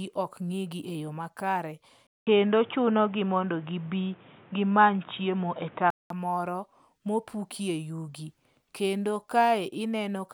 ok ng'igi eyo makare kendo chunogo mondo gibi gimany chiemo e taka moro mopukie yugi. Kendo kae ineno